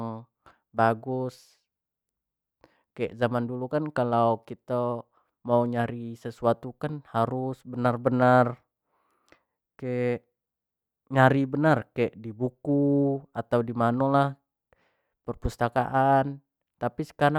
bagus kayak zaman dulu kan kalau kita mau nyari sesuatu kan harus benar- benar oke nyari bener kek di buku atau di mana lah perpustakaan tapi sekarang